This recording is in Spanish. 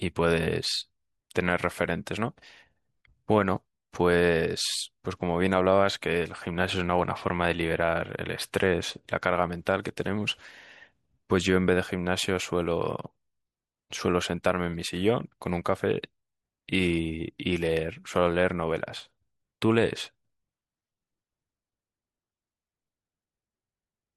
y puedes tener referentes, ¿no? Bueno, pues, pues como bien hablabas, que el gimnasio es una buena forma de liberar el estrés, la carga mental que tenemos, pues yo en vez de gimnasio suelo, suelo sentarme en mi sillón con un café y, y leer, suelo leer novelas. ¿Tú lees?